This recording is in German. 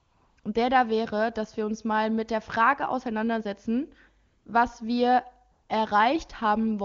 Und der da wäre, dass wir uns mal mit der Frage auseinandersetzen, was wir erreicht haben